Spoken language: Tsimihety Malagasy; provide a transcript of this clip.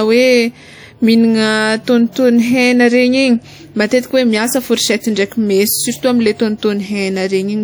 hoe mihignagna tônotôno hegna regny igny, matetika hoe miasa fourchety ndraiky meso surtout amle tônotôno hegna regny igny,